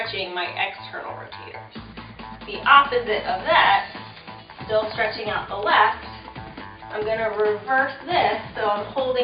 my external rotators. The opposite of that, still stretching out the left, I'm gonna reverse this, so I'm holding